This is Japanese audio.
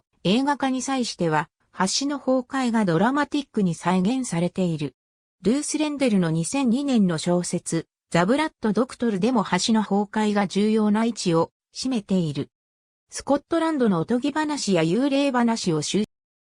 映画化に際しては、橋の崩壊がドラマティックに再現されている。ルース・レンデルの2002年の小説、ザ・ブラッド・ドクトルでも橋の崩壊が重要な位置を占めている。スコットランドのおとぎ話や幽霊話を収